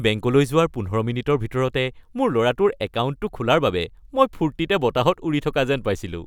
বেংকলৈ যোৱাৰ পোন্ধৰ মিনিটৰ ভিতৰতে মোৰ ল’ৰাটোৰ একাউণ্টটো খোলাৰ বাবে মই ফূৰ্তিতে বতাহত উৰি থকা যেন পাইছিলোঁ।